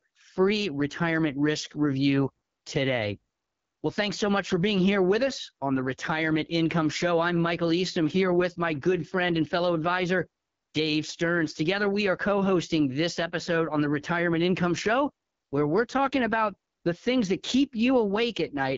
free retirement risk review today. Well, thanks so much for being here with us on the Retirement Income Show. I'm Michael Eastham here with my good friend and fellow advisor, Dave Stearns. Together, we are co-hosting this episode on the Retirement Income Show, where we're talking about the things that keep you awake at night